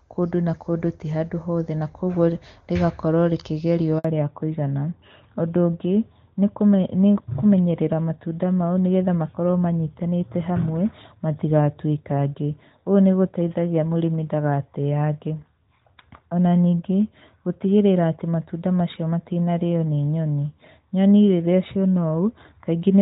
kũndũ na kũndũ ti handũ hothe na kũguo rĩgakorwo rĩkĩgĩa riũa rĩa kũigana. Ũndũ ũngĩ, nĩ kũmenyerera matunda mau nĩgetha makorwo manyitanĩte hamwe, matigatuĩkange. Ũũ nĩ gũteithagia mũrĩmi ndagateange. Ona ningĩ, gũtigĩrĩra atĩ matunda macio matinarĩo nĩ nyoni. Nyoni rĩrĩa ciona ũũ, kaingĩ nĩ